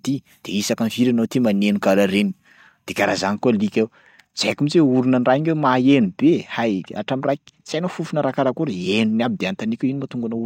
ty de isaka am'firy anao ty maneno karaha reny? De karaha zany ko alika io tsy haiko mihtsy hoe oronandraha io nge maheno be haiky hatram'raha k- tsy hainao fofona raha karakôry henony aby de anontaniko hoe ino mahatonga anao